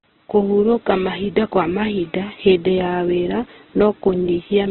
Kũhurũka mahinda kwa mahinda hĩndĩ ya wĩra no kũnyihie